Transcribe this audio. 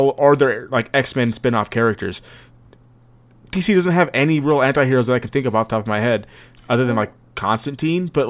all or they're like X Men spin off characters. DC doesn't have any real anti heroes that I can think of off the top of my head, other than like Constantine. But